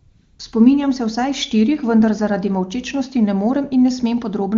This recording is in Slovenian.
Spominjam se vsaj štirih, vendar zaradi molčečnosti ne morem in ne smem podrobneje